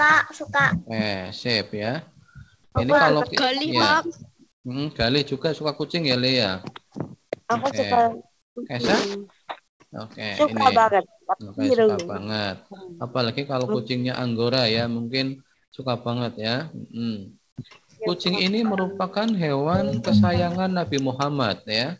suka. Eh, sip ya. Ini kalau gali, ya. Hmm, gali juga suka kucing ya, Lea ya? Aku okay. suka Kesa? Oke, okay, suka banget. suka banget. Hmm. Apalagi kalau kucingnya anggora ya, mungkin suka banget ya. Hmm. Iya, kucing ini merupakan hewan kesayangan Nabi Muhammad ya.